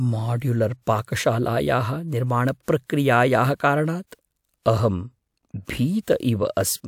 माड्युलर्पाकशालायाः निर्माणप्रक्रियायाः कारणात् अहं भीत इव अस्मि।